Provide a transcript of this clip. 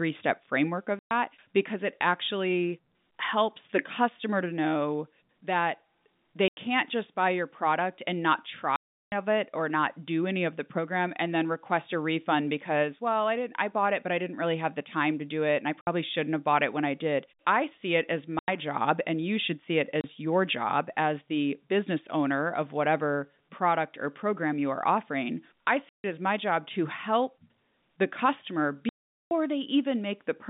step framework of that because it actually helps the customer to know that they can't just buy your product and not try of it or not do any of the program and then request a refund because well i didn't i bought it but i didn't really have the time to do it and i probably shouldn't have bought it when i did i see it as my job and you should see it as your job as the business owner of whatever product or program you are offering i see it as my job to help the customer before they even make the